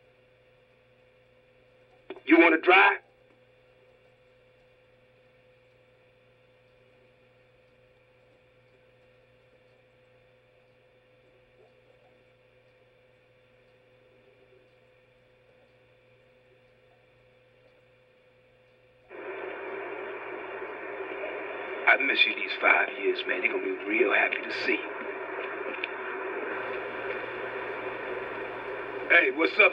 I miss you these five years, man. They are gonna be real happy to see. Hey, what's up,